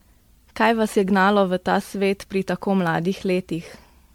Kaj vas je gnalo v ta svet pri tako mladih letih?